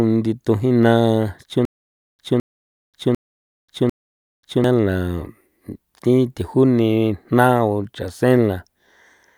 nditon ji na chunda la thi thi june jna o chan sen la